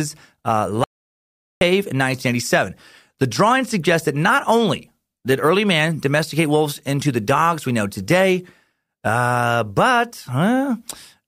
uh, Cave in 1987. The drawings suggest that not only did early man domesticate wolves into the dogs we know today, uh, but uh,